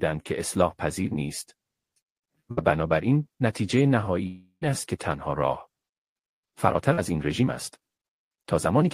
که اصلاح پذیر نیست. و بنابراین نتیجه نهایی است که تنها راه فراتر از این رژیم است. تا زمانی که